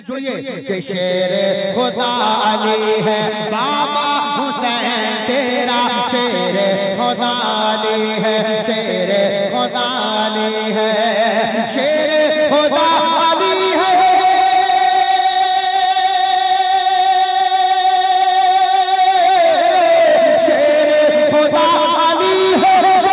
जुड़िए कि तो शेर खुदा अली है बाबा हुसैन तेरा शेर खुदा अली है शेर खुदा अली है शेर खुदा